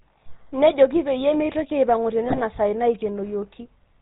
Nejoki peyia meitoki aipang'u tenena sai naikenoyioki